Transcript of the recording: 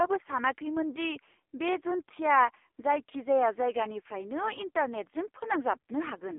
सानाखैमोन दि बे जुन्थिआ जायखिजाया जायगानिफ्रायनो इन्टारनेटजों फोनांजाबनो हागोन!